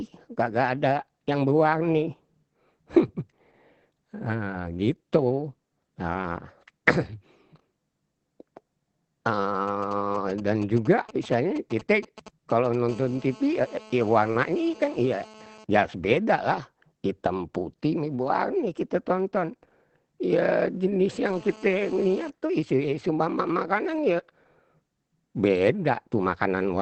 kagak ada yang berwarne. nah gitu gitu dan juga misalnye kite kalau nonton tv, ya warna ini kan, ya jelas beda lah. Item putih berwarne, kite tonton. Ya jenis yang kite ngliat tu isu isu ma makanan makanan ya beda tu makanan